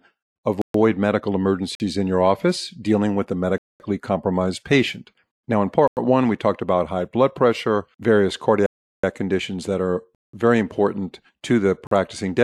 avoid medical emergencies in your office, dealing with the medically compromised patient. Now, in part one, we talked about high blood pressure, various cardiac conditions that are very important to the practicing